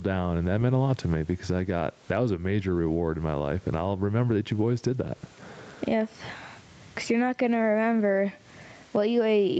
down and that meant a lot to me because I got that was a major reward in my life and I'll remember that you boys did that. Yes. Cuz you're not going to remember what you ate